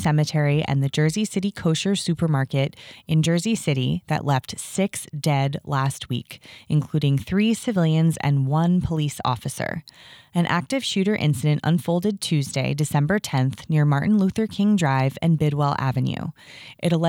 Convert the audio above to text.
Cemetery and the Jersey City Kosher Supermarket in Jersey City that left six dead last week, including three civilians and one police officer. An active shooter incident unfolded Tuesday, December 10th, near Martin Luther King Drive and Bidwell Avenue. It